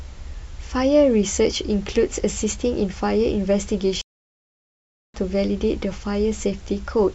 fire research includes assisting in fire investigations to validate the fire safety code